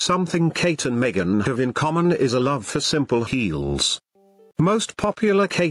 Something Kate and Meghan have in common is a love for simple heels. Most popular Katie